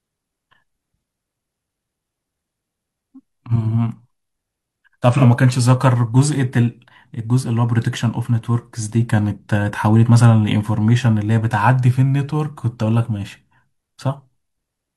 ال تعرف ما كانش ذكر جزء التل... الجزء اللي هو بروتكشن اوف نتوركس دي كانت آه، اتحولت مثلا لانفورميشن اللي هي بتعدي في النتورك كنت اقول لك ماشي صح